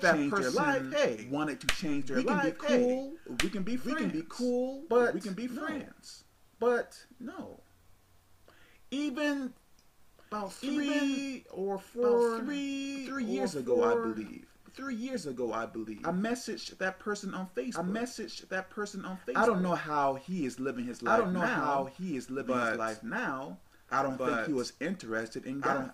that person wanted to change their life, hey, we can be cool, we can be friends. But no. Even about three or four, three years ago, I believe, I messaged that person on Facebook. I don't know how he is living his life now, but I don't